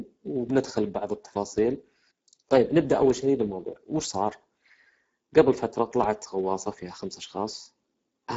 وبندخل ببعض التفاصيل طيب نبدا اول شيء بالموضوع وش صار قبل فتره طلعت غواصه فيها خمس اشخاص